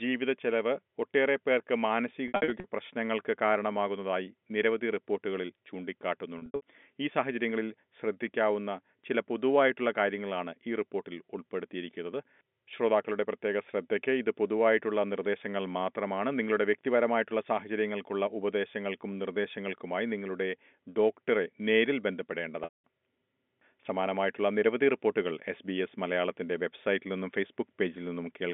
ജീവിത ചെലവ് ഒട്ടേറെ പേർക്ക് മാനസികാരോഗ്യ പ്രശ്നങ്ങൾക്ക് കാരണമാകുന്നതായി നിരവധി റിപ്പോർട്ടുകളിൽ ചൂണ്ടിക്കാട്ടുന്നുണ്ട് ഈ സാഹചര്യങ്ങളിൽ ശ്രദ്ധിക്കാവുന്ന ചില പൊതുവായിട്ടുള്ള കാര്യങ്ങളാണ് ഈ റിപ്പോർട്ടിൽ ഉൾപ്പെടുത്തിയിരിക്കുന്നത് ശ്രോതാക്കളുടെ പ്രത്യേക ശ്രദ്ധയ്ക്ക് ഇത് പൊതുവായിട്ടുള്ള നിർദ്ദേശങ്ങൾ മാത്രമാണ് നിങ്ങളുടെ വ്യക്തിപരമായിട്ടുള്ള സാഹചര്യങ്ങൾക്കുള്ള ഉപദേശങ്ങൾക്കും നിർദ്ദേശങ്ങൾക്കുമായി നിങ്ങളുടെ ഡോക്ടറെ നേരിൽ ബന്ധപ്പെടേണ്ടതാണ് സമാനമായിട്ടുള്ള നിരവധി റിപ്പോർട്ടുകൾ എസ് ബി എസ് മലയാളത്തിൻ്റെ വെബ്സൈറ്റിൽ നിന്നും ഫേസ്ബുക്ക് പേജിൽ നിന്നും